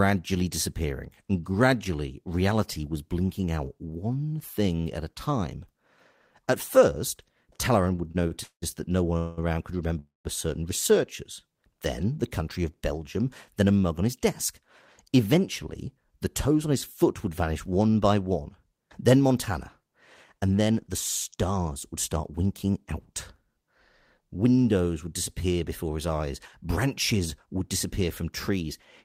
gradually disappearing, and gradually reality was blinking out one thing at a time. At first, Talloran would notice that no one around could remember certain researchers, then the country of Belgium, then a mug on his desk. Eventually, the toes on his foot would vanish one by one, then Montana, and then the stars would start winking out. Windows would disappear before his eyes. Branches would disappear from trees.